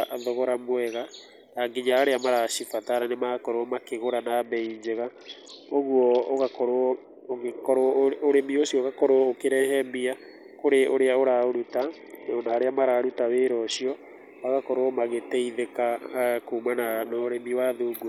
thogora mwega, na nginya arĩa maracibatara nĩ marakorwo makĩgũra na mbei njega, ũguo ũgakorwo ũgĩkorwo, ũrĩmi ũcio ũgakorwo ũkĩrehe mbia kũrĩ ũrĩa ũraũruta, ona arĩa mararuta wĩra ũcio magakorwo magĩteithĩka kumana na ũrĩmi wa thungura.